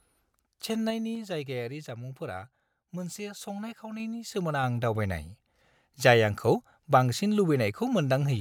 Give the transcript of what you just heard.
चेन्नाईनि जायगायारि जामुंफोरा मोनसे संनाय-खावनायनि सोमोनां दावबायनाय, जाय आंखौ बांसिन लुबैनायखौ मोनदांहोयो।